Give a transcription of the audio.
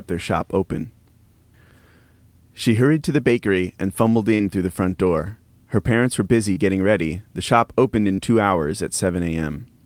their shop open. She hurried to the bakery and fumbled in through the front door. Her parents were busy getting ready. The shop opened in two hours at 7 a.m.